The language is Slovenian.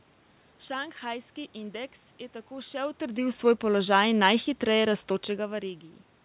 Šanghajski indeks je tako še utrdil svoj položaj najhitreje rastočega v regiji.